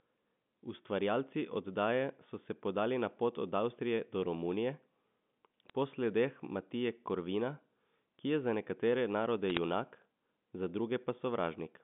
Ustvarjalci oddaje so se podali na pot od Avstrije do Romunije, po sledeh Matije Korvina, ki je za nekatere narode junak, za druge pa sovražnik.